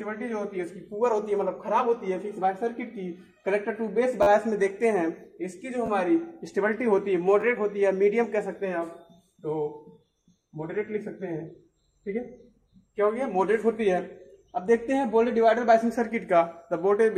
stability जो होती है उसकी पुअर होती है मतलब खराब होती है फिक्स बायस सर्किट की कलेक्टर टू बेस बायस में देखते हैं इसकी जो हमारी स्टेबिलिटी होती है मॉडरेट होती है मीडियम कह सकते हैं आप तो मॉडरेट लिख सकते हैं ठीक है क्या हो गया मॉडरेट होती है अब देखते हैं बोल्टेज डिवाइडर बाइसिंग सर्किट का द बोल्टेज